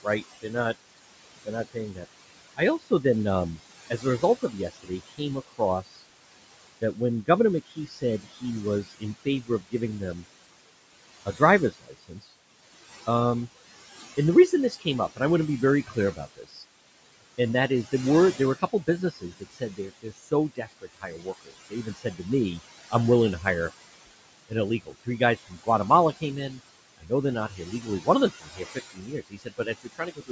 right? They're not they're not paying that. I also then, um, as a result of yesterday, came across that when Governor McKee said he was in favor of giving them a driver's license, um, and the reason this came up, and I want to be very clear about this, and that is there were there were a couple businesses that said they're they're so desperate to hire workers. They even said to me, "I'm willing to hire an illegal." Three guys from Guatemala came in. I know they're not here legally. One of them's been here 15 years. He said, but as we're trying to go through